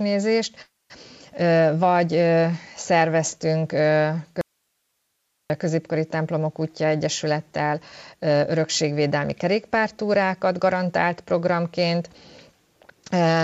városnézést vagy szerveztünk Középkori Templomok útja Egyesülettel örökségvédelmi kerékpártúrákat garantált programként,